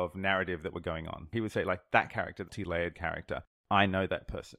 narrative that were going on. He would say, like, that character, multi layered character. I know that person.